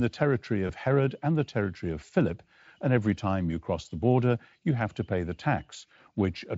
the territory of Herod and the territory of Philip, and every time you cross the border, you have to pay the tax, which at